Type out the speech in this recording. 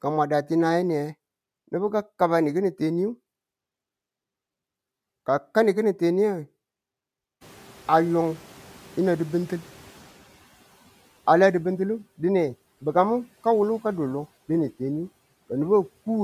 ka mwa da ti naye ni nge nubu ka kabanu ki̱nin teyu ka a kanu ki̱nin teniyu, a yung yi̱nang di̱bintil a la di̱bintilu dine bi̱kamu kaa wulu ka du lo dineyu ka nubu